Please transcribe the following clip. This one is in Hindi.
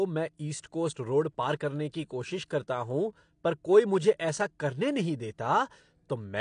मैं ईस्ट कोस्ट रोड पार करने की कोशिश करता हूँ पर कोई मुझे ऐसा करने नहीं देता, तो मैं